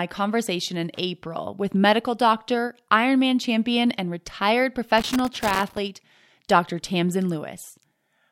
conversation in April with medical doctor, Ironman champion, and retired professional triathlete, Dr. Tamsin Lewis.